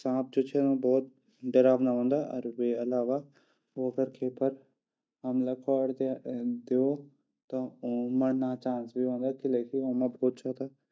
सांप बहुत डरावना हूंदा। वे अलावा वे अलावा कै फर हमला कोर दियावा त. ऊंक मुना चांस भी होंदा। किलै की ऊमा